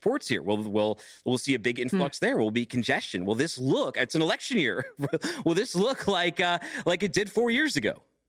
ports here. We'll we'll we'll see a big hmm. influx mm. there. Will be congestion. Will this look? It's an election year. will this look like uh, like it did four years ago?